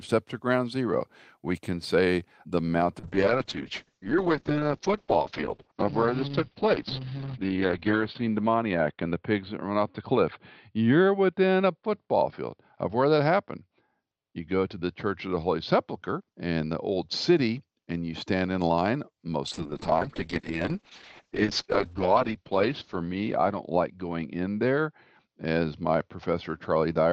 step to ground zero. We can say the Mount of Beatitudes you're within a football field of mm-hmm. where this mm-hmm. took place. Mm-hmm. The uh, demoniac and the pigs that run off the cliff. You're within a football field of where that happened. You go to the Church of the Holy Sepulchre in the Old City and you stand in line most of the time to get in. It's a gaudy place for me. I don't like going in there as my professor Charlie Dyer